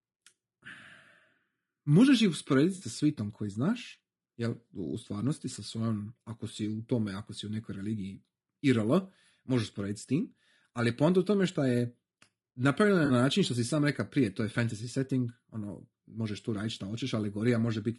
možeš ih usporediti svitom koji znaš, jel, u stvarnosti, sa svojom, ako si u tome, ako si u nekoj religiji irala, možeš usporediti s tim, ali poanta u tome što je napravljeno na način što si sam rekao prije, to je fantasy setting, ono, možeš tu raditi šta hoćeš, alegorija može